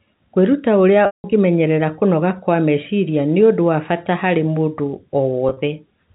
Kwĩruta ũrĩa ũngĩmenyerera kũnoga kwa meciria nĩ ũndũ wa bata harĩ mũndũ owothe.